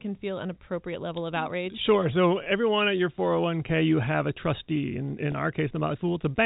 can feel an appropriate level of outrage? Sure. So, everyone at your 401k, you have a trustee. In, in our case, the Motley Fool, it's a